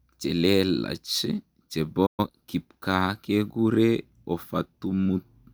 chelelaach chepoo kipkaa kekure Ofatumumab